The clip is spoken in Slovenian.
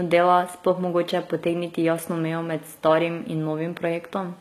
dela sploh mogoče potegniti jasno mejo med starim in novim projektom?